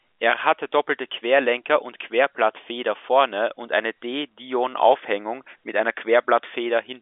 Es hatte doppelte Querlenker und Querblattfeder vorne und eine De-Dion-Aufhängung mit einer Querblattfeder hinten.